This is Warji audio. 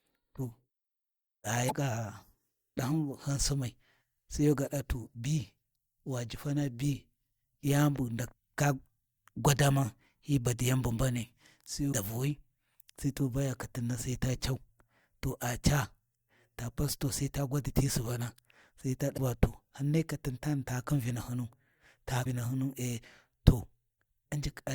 To gha ga ɗahyin va hyin simmai sai yuga ɗa to bi, wa jifana bi, yani bu wu ndaka gwadama hi badiyan bu mbanai, sai davuwi sai tu baya katina sai ta cau, to a caa ta pasto sai ta gwaditi subana sai ta Va to hinna katinni tani ta khin Vinahimu ta vinahinu to Unjikhi